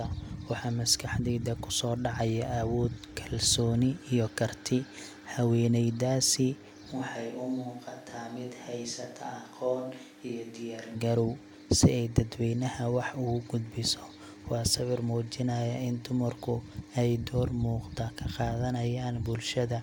waxaa maskaxdayda ku soo dhacaya awood, kalsooni iyo karti. Haweeneydaasi waxay u muuqataa mid haysata aqoon iyo diyaar garow, si ay dadweynaha wax ugu gudbiso. Waa sawir muujinaya in dumarku ay door muuqda ka qaadanayaan bulshada